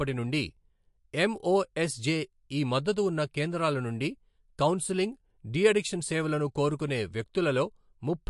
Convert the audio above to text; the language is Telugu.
నుండి ఎంఓఎస్జెఈ మద్దతు ఉన్న కేంద్రాల నుండి కౌన్సెలింగ్, డి అడిక్షన్ సేవలను కోరుకునే వ్యక్తులలో ముప్పై